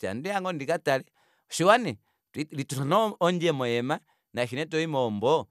handiya ngoo ndikatale oshiwa nee litula nee ondje mohema naashi nee toi mohombo